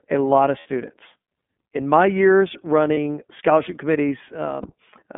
a lot of students. In my years running scholarship committees, um,